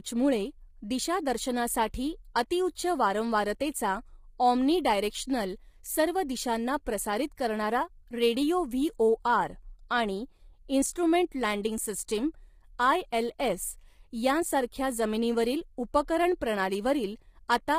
ॲप्रोचमुळे दिशादर्शनासाठी अतिउच्च वारंवारतेचा ऑम्निडायरेक्शनल सर्व दिशांना प्रसारित करणारा रेडियो व्हीओआर आणि instrument landing system I L S यांसारख्या जमिनीवरील उपकरण प्रणालीवरील आता